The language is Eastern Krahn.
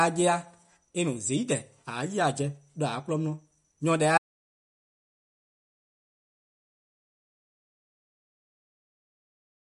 deh-' 'ye-eh eh-: no :zai' deh :a 'ye ya pobo: 'de a 'kmo 'di, nyor deh-'